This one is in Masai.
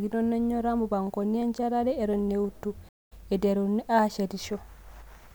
nenyorra mupangoni enchetera eton eutu eiteruni aashetisho